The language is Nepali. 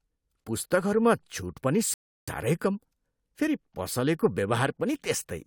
पुस्तकहरूमा छुट पनि साह्रै कम। फेरि पसलेको व्यवहार पनि त्यस्तै!